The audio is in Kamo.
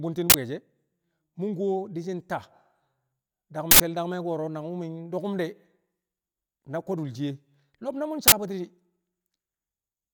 buntin bwi̱ye̱ she̱. Mu̱ kuwoo di̱ shi̱ ta daku̱m she̱l dangme̱ ko̱ro̱ nangwu̱ mi̱ dokum de̱ na ko̱du̱l shiye. Lo̱b na mu̱n sabu̱ti̱ di̱